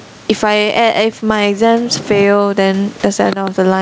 if I e~ if my exams fail then that's the end of the line